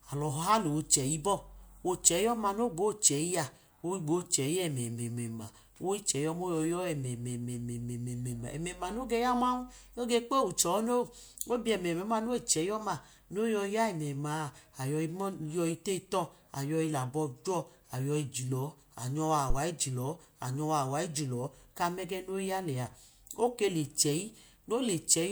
alọ họha lo chẹyi bọ, ochẹyi ọma nogbo chẹyi a, agbo cheyi ẹmẹmẹma, oyicheyi ọma oyọyi yọ ẹmẹmẹmẹma, ẹmẹma noge ya man, oge kpowu chọ no, obiyẹmẹma noyi chẹyi ọma, noyọyi ya ẹmẹma a ayọyi nọ yọyi teyi tọ ayọyi labọ tọ ayọyi jilọ, onyọ wa iyilọ, nyọ awa ijilọ, kamẹgẹ noyi ya lẹa, oke leyi chẹyi, nole cheyi